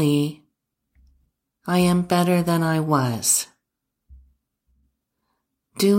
I am better than I was. Doing